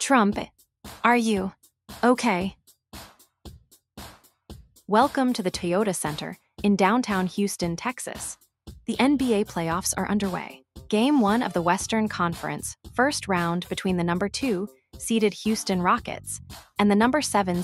Trump, are you okay? Welcome to the Toyota Center in downtown Houston, Texas. The NBA playoffs are underway. Game 1 of the Western Conference, first round between the number 2 seeded Houston Rockets and the number 7